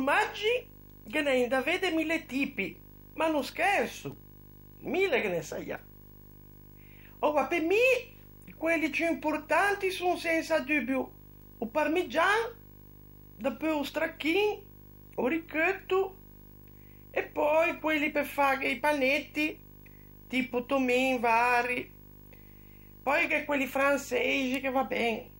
Formaggi ghe n'é in davei de mille tipi, ma no scherso, mille ghe ne saià. Oua, pe mi quelli ciù importanti son sensa dubio o parmigian, dapeu o stracchin, o richeutto, e pöi quelli pe fâghe o panetti, tipo tommin vari. Pöi gh'é quelli franseixi, che va ben.